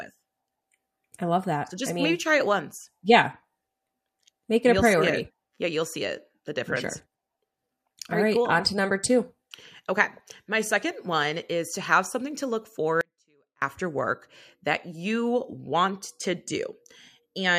with. I love that. So just I mean, maybe try it once. Yeah. Make it you'll a priority. It. Yeah, you'll see it the difference. Sure. All, All right, cool. on to number two. Okay. My second one is to have something to look forward after work that you want to do.